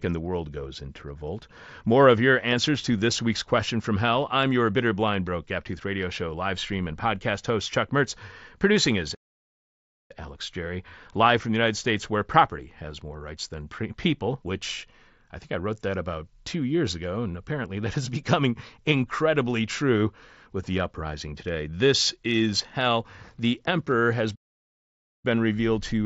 and the world goes into revolt? More of your answers to this week's question from hell. I'm your bitter, blind, broke, gaptooth radio show live stream and podcast host, Chuck Mertz. Producing is Alex Jerry, live from the United States, where property has more rights than pre- people, which I think I wrote that about two years ago, and apparently that is becoming incredibly true with the uprising today. This is how the emperor has been revealed to